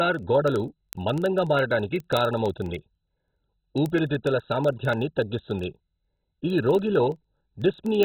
గోడలు మందంగా మారడానికి కారణమవుతుంది, ఊపిరితిత్తుల సామర్థ్యాన్ని తగ్గిస్తుంది, ఇది రోగిలో డిస్ప్నియా